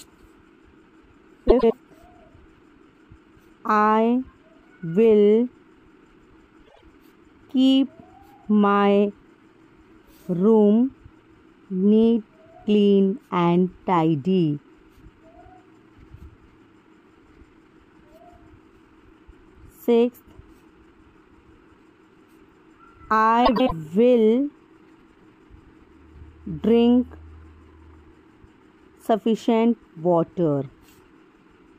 Fifth, I will keep my room neat, clean, and tidy. Sixth, I will drink sufficient water.